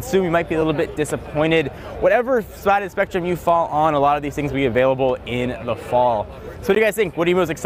consume, you might be a little bit disappointed. Whatever side of the spectrum you fall on, a lot of these things will be available in the fall. So what do you guys think? What are you most